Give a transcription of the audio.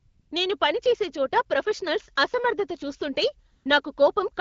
నేను పని చేసే చోట ప్రొఫెషనల్స్ అసమర్థత చూస్తుంటే నాకు కోపం